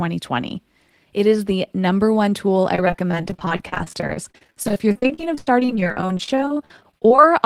2020. It is the number one tool I recommend to podcasters. So if you're thinking of starting your own show or